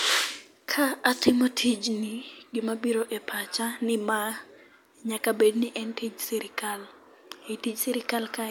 Ka atimo tijni gimabiro e pacha ni ma nyaka bedni en tij sirikal. E tij sirikal kae,